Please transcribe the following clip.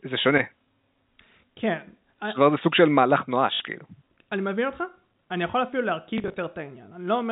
זה שונה. כן. שדבר I... זה סוג של מהלך נואש, כאילו. אני מבין אותך, אני יכול אפילו להרכיב יותר את העניין. אני לא אומר